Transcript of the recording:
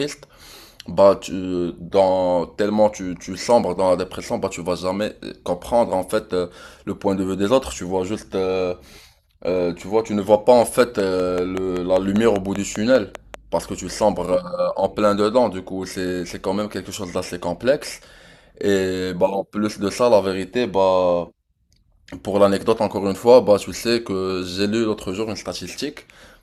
triste. Bah, tu, dans, tellement tu, tu sombres dans la dépression, bah, tu vas jamais euh, comprendre, en fait, euh, le point de vue des autres. Tu vois juste, euh, euh, tu vois, tu ne vois pas, en fait, euh, le, la lumière au bout du tunnel. Parce que tu sombres euh, en plein dedans, du coup, c'est, c'est quand même quelque chose d'assez complexe. Et, bah, en plus de ça, la vérité, bah, pour l'anecdote, encore une fois, bah, tu sais que j'ai lu l'autre jour une statistique